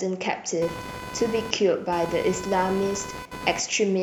captive to be killed by the Islamist extremist